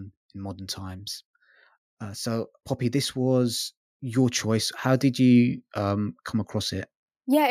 in modern times. Uh, so, Poppy, this was your choice. How did you um, come across it? Yeah,